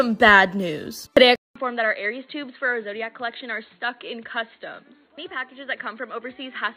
some bad news. Today I got informed that our Aries tubes for our Zodiac collection are stuck in customs. Any packages that come from overseas has